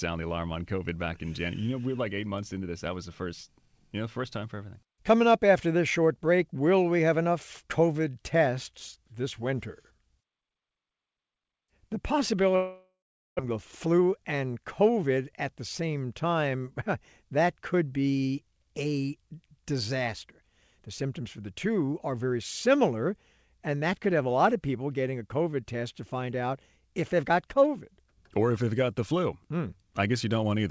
sound the alarm on COVID back in January. You know, we're like eight months into this. That was the first, you know, first time for everything. Coming up after this short break, will we have enough COVID tests this winter? The possibility the flu and COVID at the same time, that could be a disaster. The symptoms for the two are very similar, and that could have a lot of people getting a COVID test to find out if they've got COVID. Or if they've got the flu. Hmm. I guess you don't want either,